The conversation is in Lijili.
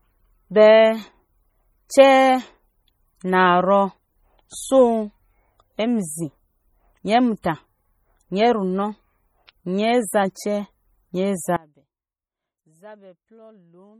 bɛɛ, cɛɛ, naarɔ, so, nyɛ mizi, nyɛ muta, nyɛ runɔ, nyɛ zacɛ, nyɛ zabɛ,